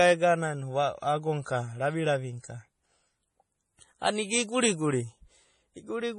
egana noku ago na ka ravai ravi naka aonanai a’anana igana iguri